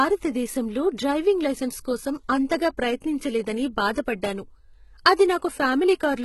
భారతదేశంలో driving licence కోసం అంతగా ప్రయత్నించలేదని బాధపడ్డాను. అది నాకు ఫ్యామిలీ కారులో